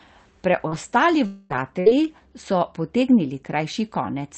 Preostali vlagatelji so potegnili krajši konec.